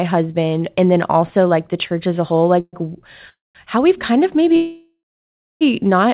husband, and then also like the church as a whole, like how we've kind of maybe not